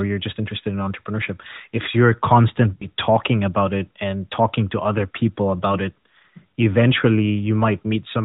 you're just interested in entrepreneurship, if you're constantly talking about it and talking to other people about it, eventually you might meet